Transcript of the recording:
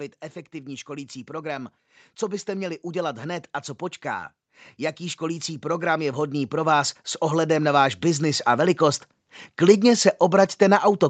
efektivní školící program, co byste měli udělat hned a co počká, jaký školící program je vhodný pro vás s ohledem na váš biznis a velikost, klidně se obraťte na